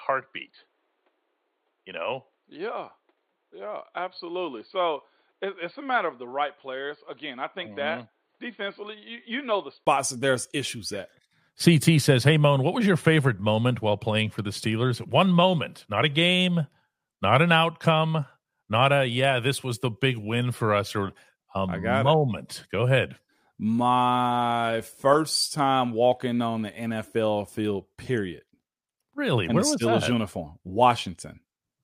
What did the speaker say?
heartbeat. You know? Yeah. Yeah, absolutely. So it's a matter of the right players. Again, I think mm-hmm. that defensively, you, you know the spots that there's issues at. CT says, Hey, Moan, what was your favorite moment while playing for the Steelers? One moment, not a game, not an outcome, not a, yeah, this was the big win for us, or a moment. It. Go ahead. My first time walking on the NFL field, period. Really? In Where the was Steelers that? uniform, Washington.